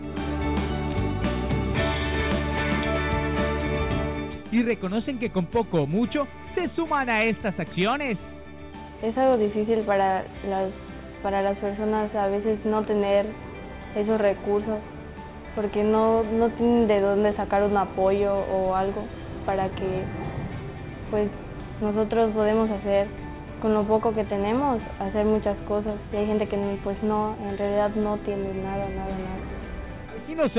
Y reconocen que con poco o mucho se suman a estas acciones. Es algo difícil para las, para las personas a veces no tener esos recursos, porque no, no tienen de dónde sacar un apoyo o algo para que pues nosotros podemos hacer con lo poco que tenemos, hacer muchas cosas. Y hay gente que pues no, en realidad no tiene nada, nada, nada. Y no